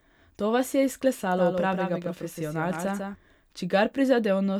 To vas je izklesalo v pravega profesionalca, čigar prizadevnost